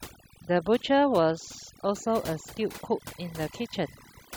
the butcher was also a skilled cook in the kitchen